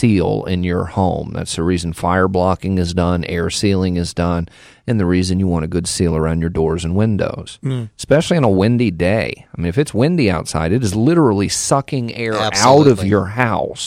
seal in your home. That's the reason fire blocking is done, air sealing is done, and the reason you want a good seal around your doors and windows, mm. especially on a windy day. I mean, if it's windy outside, it is literally sucking air Absolutely. out of your house